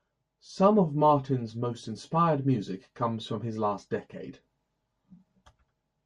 Some of Martin's most inspired music comes from his last decade.